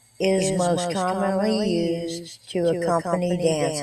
is the most commonly used to accompany